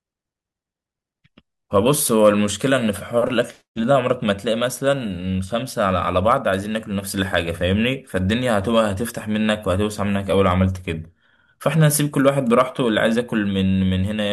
فبص هو المشكلة إن في حوار الأكل ده عمرك ما تلاقي مثلا خمسة على على بعض عايزين ناكل نفس الحاجة فاهمني فالدنيا هتبقى هتفتح منك وهتوسع منك أول عملت كده فاحنا نسيب كل واحد براحته اللي عايز ياكل من من هنا